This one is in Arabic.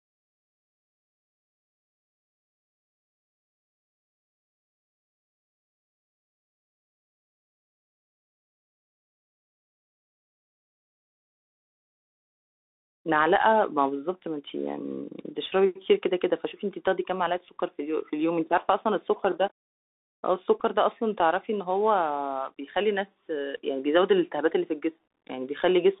معلقه ما بالظبط ما انت يعني بتشربي كتير كده كده فشوفي انت بتاخدي كام معلقه سكر في اليوم في اليوم انت عارفه اصلا السكر ده اه السكر ده اصلا تعرفي ان هو بيخلي الناس يعني بيزود الالتهابات اللي في الجسم يعني بيخلي جسم